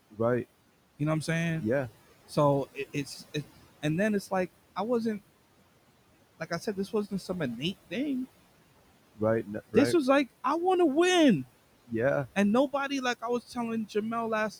Right. You know what I'm saying? Yeah. So it, it's, it's and then it's like I wasn't like I said this wasn't some innate thing. Right. No, right. This was like I want to win. Yeah. And nobody like I was telling Jamel last